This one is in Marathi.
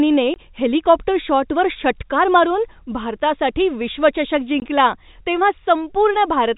हेलिकॉप्टर शॉटवर षटकार मारून भारतासाठी विश्वचषक जिंकला तेव्हा संपूर्ण भारतात